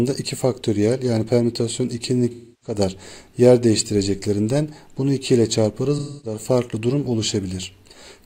2 faktöriyel yani permütasyon 2'nin kadar yer değiştireceklerinden bunu 2 ile çarparız. farklı durum oluşabilir.